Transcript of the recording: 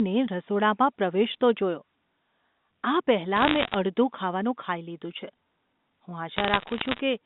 રસોડામાં પ્રવેશતો જોયો. આ પહેલાં મેં અડધું ખાવાનું ખાઈ લીધું છે. હું આશા રાખું છું કે